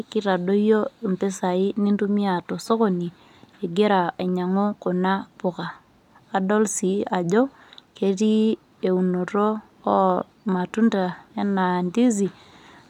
kitadoyio impisai nintumia tosokoni igira ainyiangu kuna puka . Adol sii ajo ketii eunoto oo matunda enaa ndizi